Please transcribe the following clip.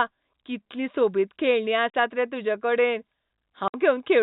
कितलीं सोबीत खेळणीं आसात रे तुजे कडेन. हांव घेवन